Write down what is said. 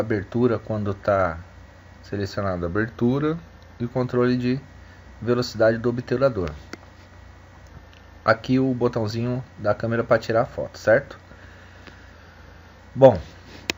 abertura quando está selecionado abertura e controle de velocidade do obturador. Aqui o botãozinho da câmera para tirar a foto, certo? Bom,